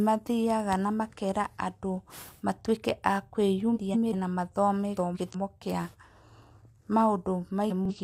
nĩmathiyaga na makera andũ atĩ matuĩke a kwĩyumĩria na mathome gĩthomo kĩa maũndũ megiĩ